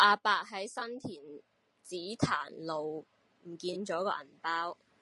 亞伯喺新田紫檀路唔見左個銀包